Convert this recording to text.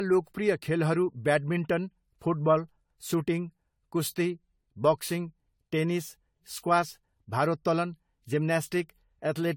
लोकप्रिय खेलहरू badminton, football, shooting, कुस्ती, बक्सिङ, टेनिस, स्क्वास, भारोत्तोलन, जिम्न्यास्टिक,